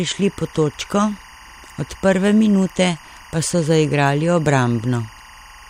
prišli po točko, od prve minute pa so zaigrali obrambno.